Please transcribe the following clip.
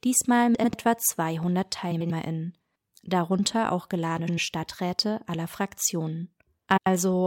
diesmal mit etwa 200 Teilnehmerinnen, darunter auch geladene Stadträte aller Fraktionen. Also